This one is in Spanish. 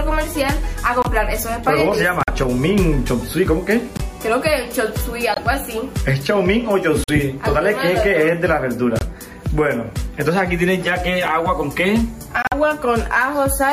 comercial a comprar esos espagueti ¿Cómo se llama? Chowmin, chopsui, ¿cómo que? Creo que chopsui, algo así. ¿Es chowmin o chopsui? Total es que, es de las verduras. Bueno, entonces aquí tienes ya que agua con qué? Agua con ajo, sal